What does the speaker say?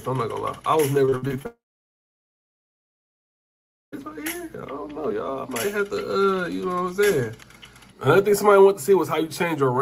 I'm not gonna lie. I was never a big fan this right here, I don't know, y'all. I might have to uh, you know what I'm saying. Another thing somebody wanted to see was how you change your